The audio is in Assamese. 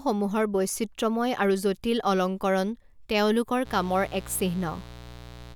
বৈচিত্ৰ্যময় আৰু জটিল অলঙ্কৰণ তেওঁলোকৰ কামৰ এক চিহ্ন।